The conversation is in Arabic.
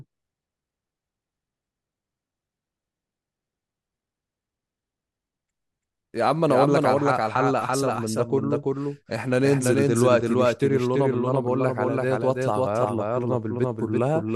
يا عم انا اقول لك على الح- حل احسن من ده كله احنا ننزل دلوقتي نشتري اللونة اللي انا بقول لك عليها ديت واطلع اغير لك لونة بالبيت كلها